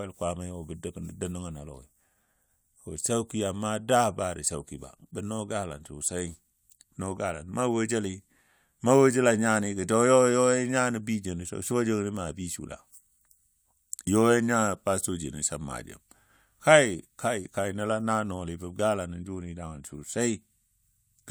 kel kwaama bə dou nən a lɔi to sauki amma da bada sauki ba, bə nɔɔ galan sosai nɔɔ galan. Maawo jəlle na wo jəl nyani gə to yɔ yɔ nya nə bɨ jeno sɔ, suwa jengo jə maa bi sula. Yɔ ya nya pastor jeno sa maa jem. Kai kai kai nəlla naa nɔɔli bə gala nən jʊni dagən sosai,